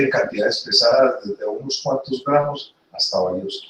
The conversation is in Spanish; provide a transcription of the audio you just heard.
en cantidades pesadas desde unos cuantos gramos hasta varios